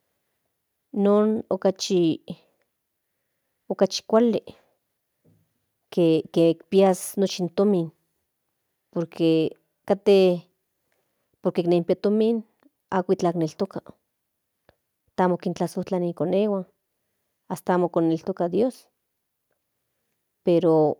non okachi kuali ke kinpias nochi in tomin por que katen de nikinpia tomin ako iklan niltoka amo kintlazojtla ni konehuan hasta amo kineltoka dios pero